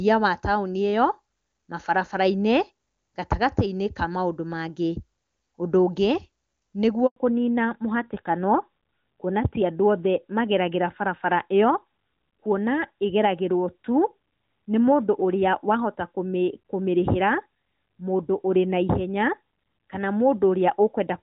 wa taũni ĩyo, mabarabara-inĩ gatagatĩ-inĩ ka maũndũ mangĩ. Ũndũ ũngĩ, nĩ guo kũnina mũhatĩkano kuona ti andũ othe mageragĩra barabara ĩyo, kuona ĩgeragĩrwo tu nĩ mũndũ ũrĩa wahota kũmĩrĩhira, mũndũ ũrĩ na ihenya, kana mũndũ ũrĩa ũkwenda